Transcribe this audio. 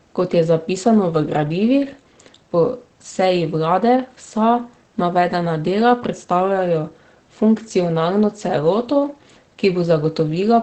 Kot je zapisano v gradivih po seji vlade, vsa navedena dela predstavljajo funkcionalno celoto, ki bo zagotovila